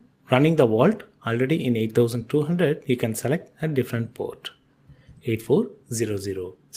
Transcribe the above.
running the vault already in 8200, you can select a different port. 8400. So